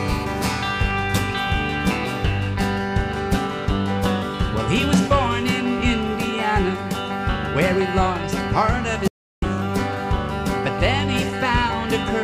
where he lost part of his But then he found a